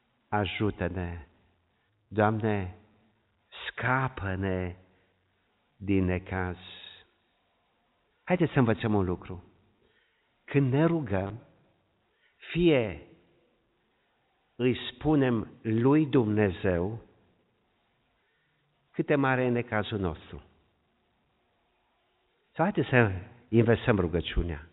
ajută-ne! Doamne, scapă-ne din necaz. Haideți să învățăm un lucru. Când ne rugăm, fie îi spunem lui Dumnezeu cât de mare e necazul nostru. Sau haideți să inversăm rugăciunea.